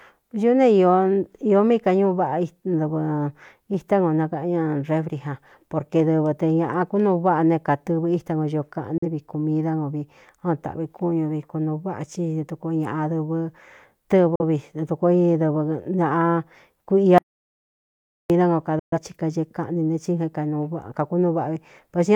Ñuꞌú ne īō mí kañuu váꞌa dɨvɨ itá no nakaꞌan ña refrija porque dɨvɨ te ñāꞌa kúnuu váꞌā ne kātɨvɨ ítá no ñio kaꞌan né viꞌ kūmi dá no vi án taꞌvi kúñuvi kunūu váꞌa ci tetuku ñaꞌa dɨvɨ tɨvɨ́ vi dukoo i dɨvɨ ñaꞌa ku ia mi dá ga o kada vathi kaee kaꞌni ne ti j kakúnúu váꞌa vi va tsa